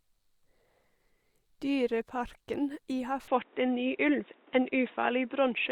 Dyreparken i har fått en ny ulv - en ufarlig